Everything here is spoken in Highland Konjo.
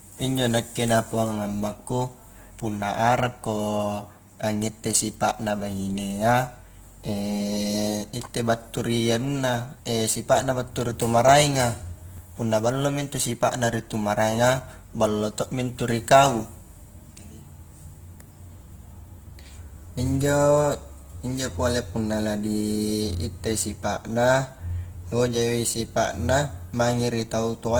Injo nakke napauanga ammakku, punna arrakko angittei sipa na bainea, ittei battu ri anunna sipa na battu ri tau maraenga, punna ballomi intu sipa na ri tau maraenga, ballo to mi intu ri kau, injo-injo pole punna la di ittei sipa na, hojai sipa na mange ri tau